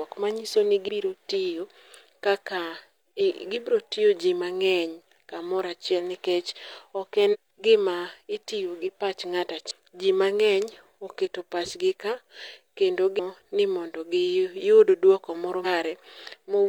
manyiso ni gibiro tiyo ji manng'eny nikech ok en gima itimo gi pach ng'ato ji mang'eny oketo pach gi ka ,kendo ni mondo giyud duoko moro makare